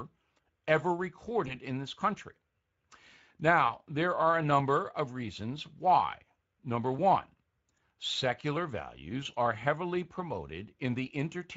ever recorded in this country. Now, there are a number of reasons why. Number one, secular values are heavily promoted in the entertainment